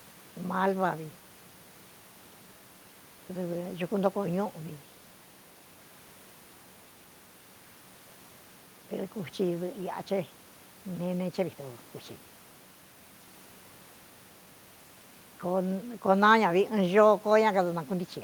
malbá viɨuku ntokoo ñúꞌu vi kuthi dɨꞌɨ ꞌaché neene ché vi d kui koo naáña vi ɨɨn ñoo koó ña kadanakuntícin